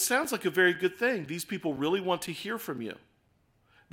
sounds like a very good thing. These people really want to hear from you. These